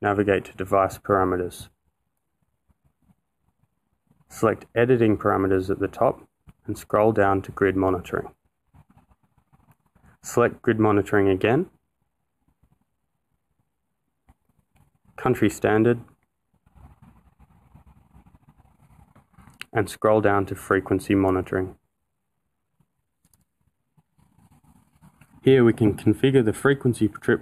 navigate to Device Parameters. Select Editing Parameters at the top and scroll down to Grid Monitoring. Select Grid Monitoring again, Country Standard, and scroll down to frequency monitoring. Here we can configure the frequency trip